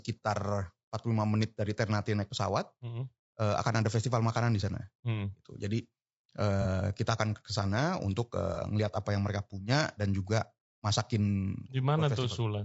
sekitar 45 menit dari Ternate naik pesawat, hmm. uh, akan ada festival makanan di sana. Hmm. Gitu. Jadi uh, kita akan ke sana untuk uh, ngelihat apa yang mereka punya dan juga masakin. Di mana tuh Sula?